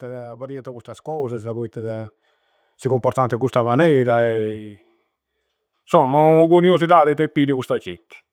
poitta fadianta custas cosasa, poiatta da. Si comportanta in custa manera. Insomma, ua curiosidadi de biri custa genti.